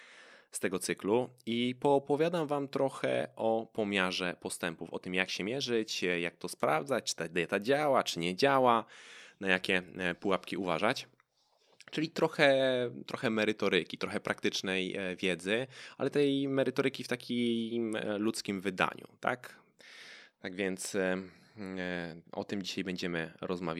z tego cyklu i poopowiadam Wam trochę o pomiarze postępów, o tym jak się mierzyć, e, jak to sprawdzać, czy ta dieta działa, czy nie działa, na jakie e, pułapki uważać. Czyli trochę, trochę merytoryki, trochę praktycznej e, wiedzy, ale tej merytoryki w takim e, ludzkim wydaniu, tak? Tak więc e, o tym dzisiaj będziemy